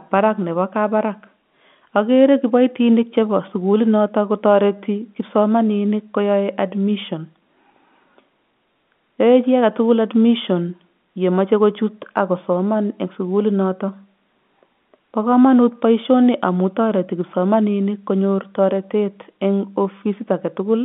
barak nebo kabarak, okere kipoitinik chebo sukulit noton kotoreti kipsomaninik koyoe admission yoe chii aketuku admission yemoche kochut ak kosoman en sukulit noton bo komonut boishoni amun toreti kipsomaninik konyor toretet en offisit aketukul